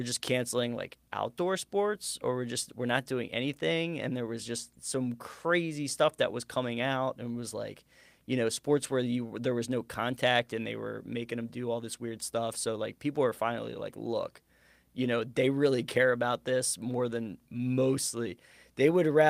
just canceling like outdoor sports or we're just, we're not doing anything. And there was just some crazy stuff that was coming out and was like, you know, sports where you there was no contact and they were making them do all this weird stuff. So like people are finally like, look, you know, they really care about this more than mostly. They would